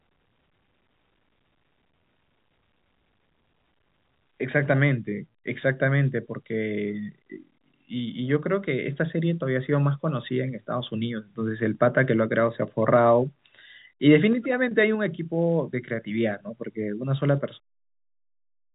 Exactamente, exactamente, porque y, y yo creo que esta serie todavía ha sido más conocida en Estados Unidos, entonces el pata que lo ha creado se ha forrado y definitivamente hay un equipo de creatividad, ¿no? Porque una sola persona, un